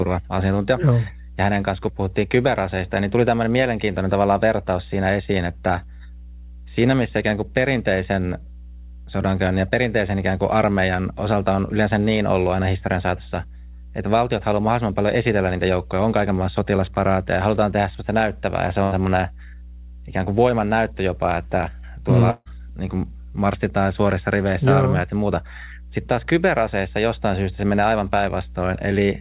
tietoturva-asiantuntija. Joo. Ja hänen kanssa, kun puhuttiin kyberaseista, niin tuli tämmöinen mielenkiintoinen tavallaan vertaus siinä esiin, että siinä missä ikään kuin perinteisen sodankäynnin ja perinteisen ikään kuin armeijan osalta on yleensä niin ollut aina historian saatossa, että valtiot haluaa mahdollisimman paljon esitellä niitä joukkoja, on maailman sotilasparaateja, halutaan tehdä sellaista näyttävää ja se on semmoinen – ikään kuin voiman näyttö jopa, että tuolla mm. niin kuin marssitaan suorissa riveissä armeijat ja muuta. Sitten taas kyberaseissa jostain syystä se menee aivan päinvastoin, eli